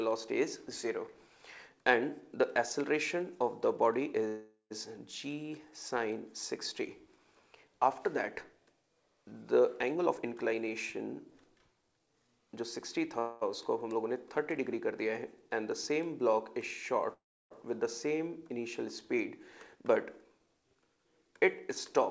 velocity is 0 and the acceleration of the body is g sine 60 after that the angle of inclination जो sixty था उसको अब हम लोगों ने थर्टी डिग्री कर दिया है and the same block is shot with the same initial speed but it stops